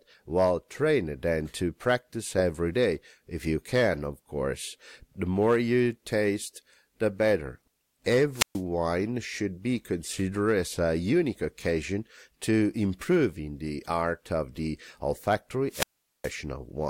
well trained and to practice every day, if you can, of course. The more you taste, the better. Every wine should be considered as a unique occasion to improve in the art of the olfactory of wine.